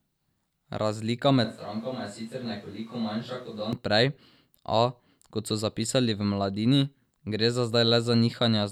Razlika med strankama je sicer nekoliko manjša kot dan prej, a, kot so zapisali v Mladini, gre za zdaj le za nihanja